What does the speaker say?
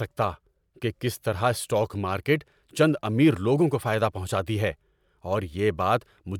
سکتا کہ کس طرح اسٹاک مارکیٹ چند امیر لوگوں کو فائدہ پہنچاتی ہے اور یہ بات مجھے